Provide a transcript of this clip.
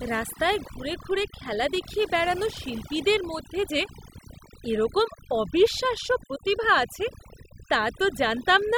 রাস্তায় ঘুরে ঘুরে খেলা দেখিয়ে বেড়ানো শিল্পীদের মধ্যে যে এরকম অবিশ্বাস্য প্রতিভা আছে তা তো জানতাম না